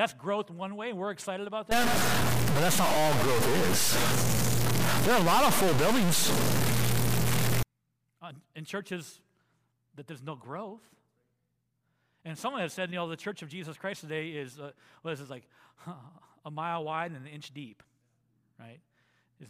That's growth one way, and we're excited about that. But that's not all growth is. There are a lot of full buildings uh, in churches that there's no growth. And someone has said, you know, the Church of Jesus Christ today is, uh, what is like huh, a mile wide and an inch deep right? It's